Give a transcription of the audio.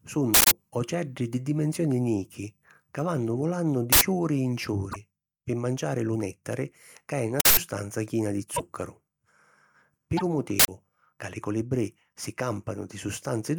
sunnu oceddi di dimensioni nichi ca vannu vulannu di ciuri 'n ciuri pi manciari lu nèttari ca è na sustanza china di zùccaru. Pi lu motivu ca li colibrì si càmpanu di sustanzi